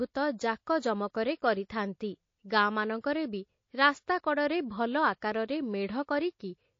ବହୁତ ଜାକଜମକରେ କରିଥାନ୍ତି, ଗାଁମାନଙ୍କରେ ବି ରାସ୍ତା କଡ଼ରେ ଭଲ ଆକାରରେ ମେଢ଼ କରିକି,